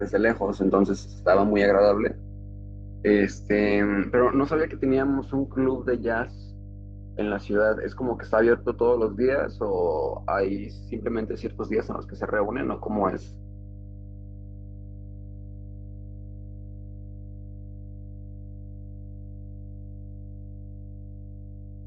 desde lejos, entonces estaba muy agradable. Este, pero no sabía que teníamos un club de jazz en la ciudad. ¿Es como que está abierto todos los días o hay simplemente ciertos días en los que se reúnen o cómo es?